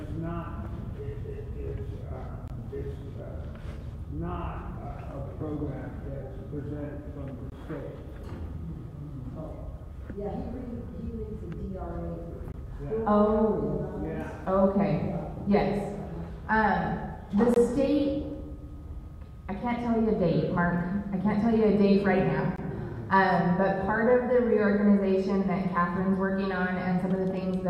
it's not, it, it, it's, uh, it's, uh, not a, uh, a program that's presented from the state. Oh, yeah, he reads, he reads the DRA. Yeah. Oh. Yeah. Okay, yes. Um, the state, I can't tell you a date, Mark. I can't tell you a date right now. Um, but part of the reorganization that Catherine's working on and some of the things